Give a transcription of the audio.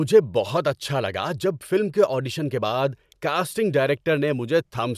مجھے بہت اچھا لگا جب فلم کے آڈیشن کے بعد کاسٹنگ ڈائریکٹر نے مجھے تھمبس